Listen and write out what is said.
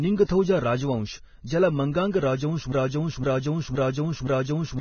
निंगथौजा राजवंश ज्याला मंगांग राजवंश